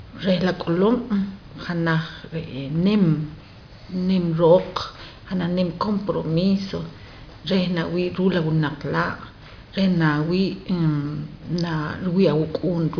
reh la k'ulub' janaj re'ee nim nim rooq janaj nim compromiso reh nawii' ruu' la winaq laa' reh nawii' aa riwii' awuk'uun